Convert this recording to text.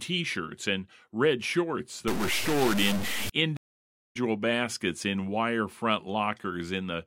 t shirts and red shorts that were stored in individual baskets in wire front lockers in the